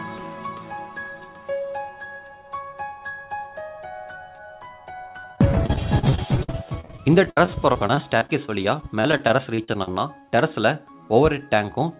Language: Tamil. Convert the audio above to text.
இந்த டெரஸ் போகிறக்கான ஸ்டேர்கேஸ் வழியாக மேலே டெரஸ் ரீச் ஆனோம்னா டெரஸில் ஓவர் ஹெட் டேங்க்கும்